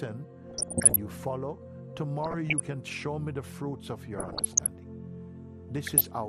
and you follow, tomorrow you can show me the fruits of your understanding. This is how